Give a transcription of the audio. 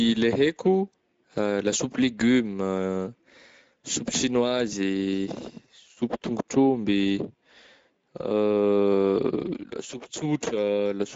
le haiko lasopy légume ah, sopy sinoazy, sopy tongotr'omby, lasopy tsotra, lasopy